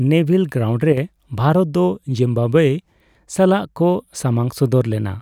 Nevill ground ᱨᱮ ᱵᱷᱟᱨᱚᱛ ᱫᱚ Zimbabwe ᱥᱟᱞᱟᱜ ᱠᱚ ᱥᱟᱢᱟᱝ ᱥᱚᱫᱚᱨ ᱞᱮᱱᱟ ᱾